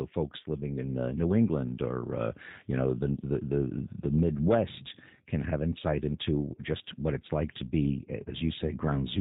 folks living in uh, New England or, you know, the, the, the, the Midwest can have insight insight into just what it's like to be, as you say, ground